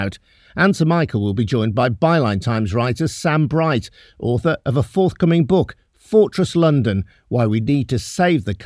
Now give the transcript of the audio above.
And Sir Michael will be joined by Byline Times writer Sam Bright, author of a forthcoming book, Fortress London Why We Need to Save the